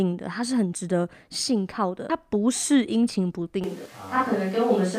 定的，他是很值得信靠的。他不是阴晴不定的，他可能跟我们身